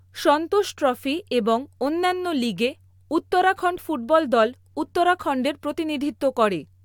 সন্তোষ trophy এবং অন্যান্য লীগে উত্তরাখণ্ড ফুটবল দল উত্তরাখণ্ডের প্রতিনিধিত্ব করে।